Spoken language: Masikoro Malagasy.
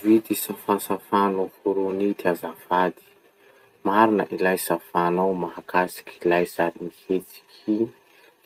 ity safasafa noforony ity azafady: " Marina ilay safànao mahakasiky ilay sarimihetsiky iny,